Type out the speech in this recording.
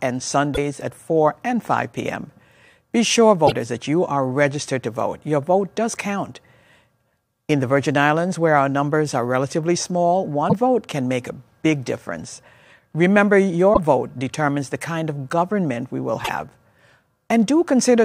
and Sundays at 4 and 5 p.m. Be sure, voters, that you are registered to vote. Your vote does count. In the Virgin Islands, where our numbers are relatively small, one vote can make a big difference. Remember, your vote determines the kind of government we will have. And do consider